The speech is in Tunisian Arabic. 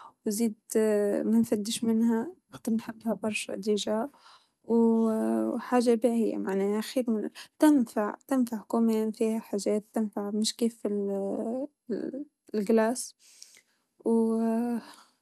أهم وأساسية